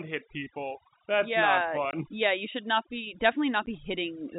hit people. That's yeah, not fun. Yeah, you should not be definitely not be hitting the